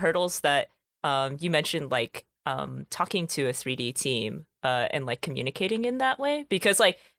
hurdles that um you mentioned like um talking to a 3D team uh, and like communicating in that way because like